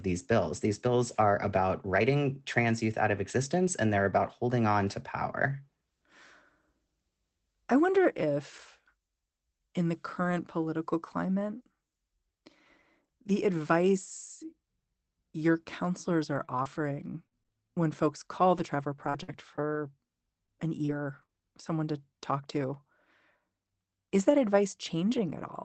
these bills. These bills are about writing trans youth out of existence and they're about holding on to power. I wonder if, in the current political climate, the advice your counselors are offering when folks call the Trevor Project for an ear, someone to talk to. Is that advice changing at all?